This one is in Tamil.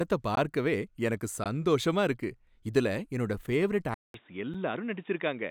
படத்தை பார்க்கவே எனக்கு சந்தோஷமா இருக்கு. இதுல என்னோட பேவரைட் ஆக்டர்ஸ் எல்லாரும் நடிச்சிருக்காங்க.